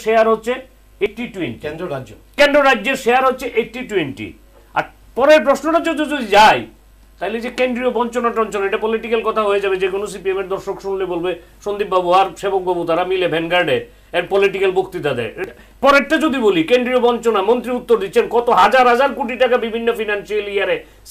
share হচ্ছে eighty twenty কেন্দ্র রাজ্য কেন্দ্র রাজ্যের শেয়ার হচ্ছে এইটটি টোয়েন্টি আর পরের প্রশ্নটা যদি যায় তাহলে যে কেন্দ্রীয় বঞ্চনা এটা পলিটিক্যাল কথা হয়ে যাবে যে কোনো সিপিএম এর দর্শক শুনলে বলবে আর তারা মিলে ভ্যানগার্ডে এর পলিটিক্যাল বক্তৃতা দেয় পরেরটা যদি বলি কেন্দ্রীয় বঞ্চনা মন্ত্রী উত্তর দিচ্ছেন কত হাজার হাজার কোটি টাকা বিভিন্ন ফিনান্সিয়াল ইয়ারে